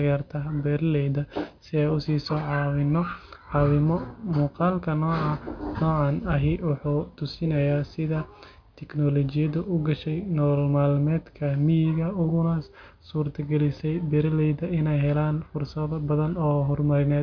taageerta beeraleyda si ay u siiso caawimo muuqaalka noocan ahi wuxuu tusinayaa sida tiknoolajiyadu u gashay nolol maalmeedka miyiga uguna suurtagelisay beeraleyda inay helaan fursado badan oo horumarineed